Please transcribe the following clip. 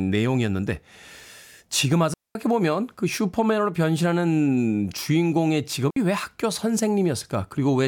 내용이었는데 지금 와서 생각해보면 그 슈퍼맨으로 변신하는 주인공의 직업이 왜 학교 선생님이었을까? 그리고 왜